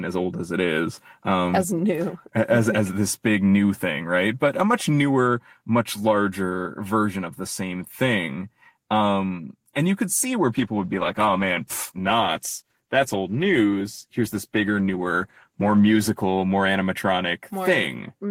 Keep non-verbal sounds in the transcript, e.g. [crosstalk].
as old as it is. Um, as new. as [laughs] as this big new thing, right? But a much newer, much larger version of the same thing. Um, and you could see where people would be like, "Oh man, pff, Knott's. That's old news. Here's this bigger, newer, more musical, more animatronic more thing.